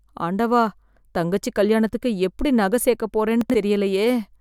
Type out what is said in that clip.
ஆண்டவா தங்கச்சி கல்யாணத்துக்கு எப்படி நக சேக்க போறேன்னு தெரியலையே.